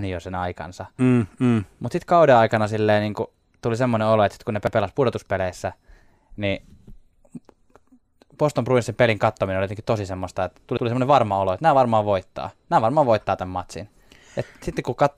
jo sen aikansa. Mm, mm. Mutta sitten kauden aikana silleen niin kuin, tuli semmoinen olo, että sit kun ne pelasivat pudotuspeleissä, niin Boston Bruinsin pelin kattominen oli jotenkin tosi semmoista, että tuli semmoinen varma olo, että nämä varmaan voittaa. Nämä varmaan voittaa tämän matsin. Et sitten kun katsoo